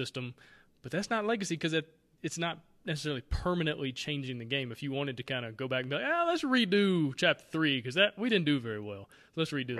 system, but that's not legacy because it, it's not necessarily permanently changing the game. If you wanted to kind of go back and be like, ah, let's redo chapter three because that we didn't do very well, so let's redo right.